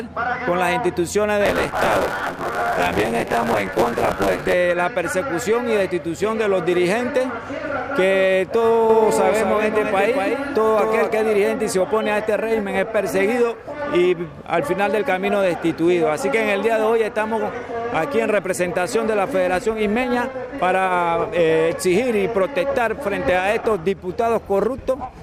con las instituciones del Estado. También estamos en contra pues de la persecución y destitución de los dirigentes que todos sabemos en este país, todo aquel que es dirigente y se opone a este régimen es perseguido y al final del camino destituido. Así que en el día de hoy estamos aquí en representación de la Federación Ismeña para eh, exigir y protestar frente a estos diputados corruptos